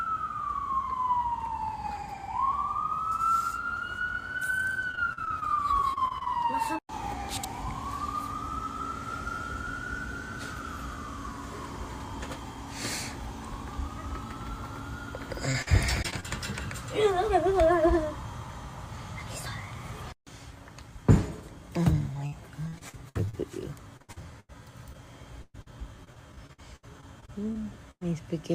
Oh my God. qué Mis pequeñas